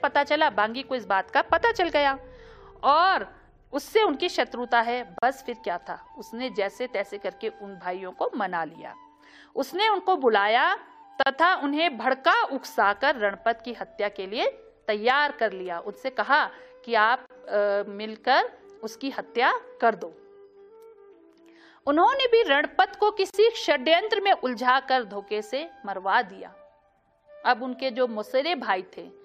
पता चला बांगी को इस बात का पता चल गया और उससे उनकी शत्रुता है बस फिर क्या था उसने जैसे तैसे करके उन भाइयों को मना लिया उसने उनको बुलाया तथा उन्हें भड़का उकसाकर रणपत की हत्या के लिए तैयार कर लिया उनसे कहा कि आप आ, मिलकर उसकी हत्या कर दो उन्होंने भी रणपत को किसी षड्यंत्र में उलझा कर धोखे से मरवा दिया अब उनके जो मुसरे भाई थे